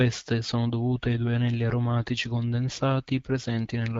Queste sono dovute ai due anelli aromatici condensati presenti nella